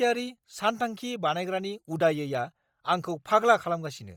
सानथांखि बानायग्रानि उदायैआ आंखौ फाग्ला खालामगासिनो!